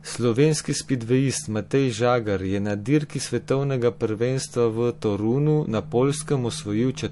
Slovenski spidvejist Matej Žagar je na dirki svetovnega prvenstva v Torunu na Poljskem osvojil